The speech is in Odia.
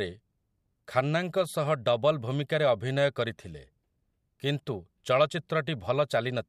ଖାନ୍ନାଙ୍କ ସହ ଡବଲ୍ ଭୂମିକାରେ ଅଭିନୟ କରିଥିଲେ, କିନ୍ତୁ ଚଳଚ୍ଚିତ୍ରଟି ଭଲ ଚାଲି